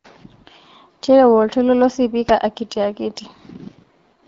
terewa oltoilo losipika akitiakiti